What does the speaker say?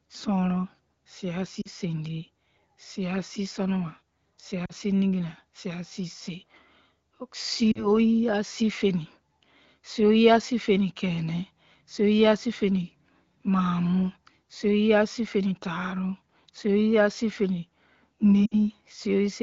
soron siyasi seindie, siyasi sonoma, siyasi nigina, siyasi ese, sioyiya sifini, si oyiya sifini keni, si oyiya sifini mamu, sioyi ya sifini taru, si oyiya sifini nein, si oyiya